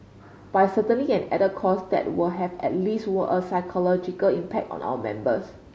but it's certainly an added cost that would have at least were a psychological impact on our members